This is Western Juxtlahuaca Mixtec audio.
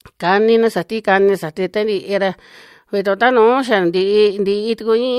kanina satai, kanina satai ta ntii ra, vituu ta nuu xa ntii. ntii tuku i'ínka